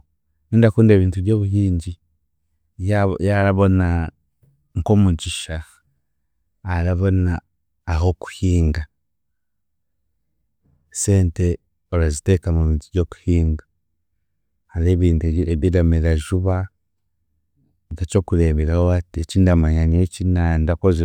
nyowe ndakunda ebintu by'obuhingi yabo yaarabona nk'omugisha arabona ah'okuhinga, sente oraziteeka mu bintu by'okuhinga. Hariho ebintu ebire ebiramera juba nk'eky'okureeberaho hati ekindamanya nyowe ekinandakozireho